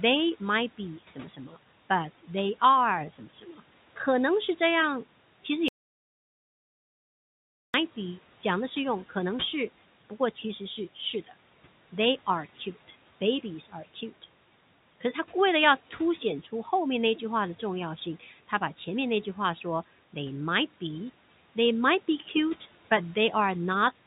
，They might be 什么什么，but they are 什么什么，可能是这样。其实也might be 讲的是用可能是，不过其实是是的。They are cute, babies are cute。可是他为了要凸显出后面那句话的重要性，他把前面那句话说 They might be, they might be cute, but they are not